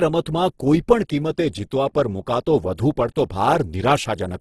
રમતમાં કોઈપણ કિંમતે જીતવા પર મૂકાતો વધુ પડતો ભાર નિરાશાજનક